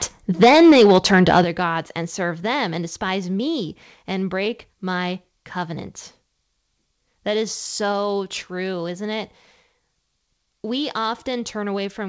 then they will turn to other gods and serve them and despise me and break my covenant. That is so true, isn't it? We often turn away from